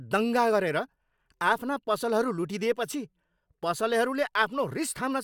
दङ्गा गरेर आफ्ना पसलहरू लुटिदिएपछि पसलेहरूले आफ्नो रिस थाम्न